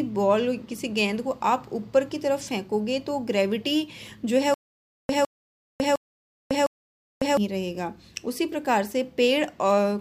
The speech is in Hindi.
बॉल किसी गेंद को आप ऊपर की तरफ फेंकोगे तो ग्रेविटी जो है नहीं रहेगा उसी प्रकार से पेड़